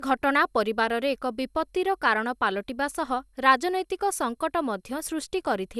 ଘଟଣା ପରିବାରରେ ଏକ ବିପତ୍ତିର କାରଣ ପାଲଟିବା ସହ ରାଜନୈତିକ ସଙ୍କଟ ମଧ୍ୟ ସୃଷ୍ଟି କରିଥିଲା